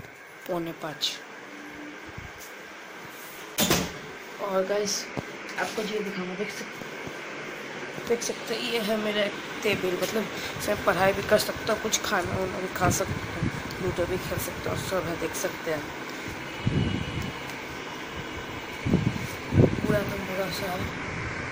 पौने पाँच और गाइस आपको ये दिखाऊंगा देख सकते देख सकते हैं ये है मेरा टेबल मतलब इसमें पढ़ाई भी कर सकता हूँ कुछ खाना वाना भी खा सकता हूँ लूडो भी खेल सकता हूँ सब है देख सकते हैं पूरा एकदम तो बुरा सा